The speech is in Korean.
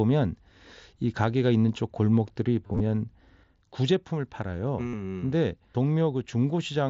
보면 이 가게가 있는 쪽 골목들이 보면 구제품을 팔아요. 음. 음. 근데 동묘 그 중고시장에